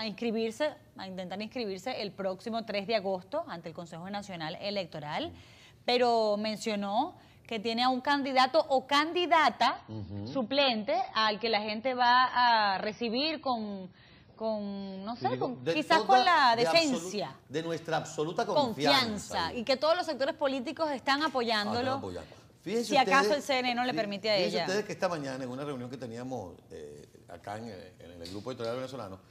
a, inscribirse, a intentar inscribirse el próximo 3 de agosto ante el Consejo Nacional Electoral, pero mencionó que tiene a un candidato o candidata suplente al que la gente va a recibir con con, no sé, quizás con la decencia. De, nuestra absoluta confianza. confianza. Y que todos los sectores políticos están ah, apoyándolo. fíjense si acaso el CNE no le permite a ella. ustedes que esta mañana en una reunión que teníamos eh, acá eh, en, el grupo editorial venezolano,